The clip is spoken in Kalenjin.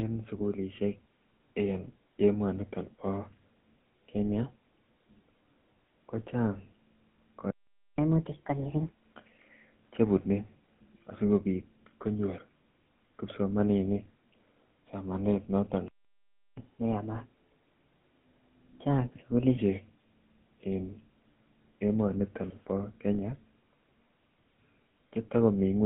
En sukulishek eng emonito po Kenya ko chang kaimutik kot missing chebunei asikobit konyor kipsomaninik somanet noton neyamat chang sukulishek eng emonito bo Kenya chetokomi